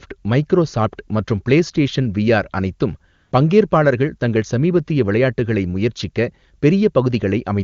Microsoft , மற்றும் PlayStation VR அனைத்தும் பங்கேற்பாளர்கள் தங்கள் சமீபத்திய விளையாட்டுகளை முயற்சிக்க பெரிய பகுதிகளை